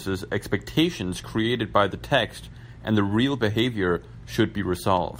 expectations created by the text and the real behaviour should be resolved.